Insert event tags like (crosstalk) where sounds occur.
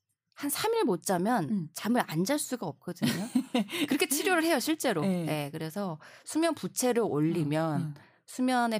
한 3일 못 자면 음. 잠을 안 잘 수가 없거든요. (laughs) 그렇게 치료를 해요, 실제로. 네. 네 그래서 수면 부채를 올리면 음, 음. 수면에